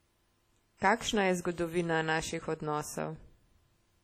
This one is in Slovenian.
Kakšna je zgodovina naših odnosov?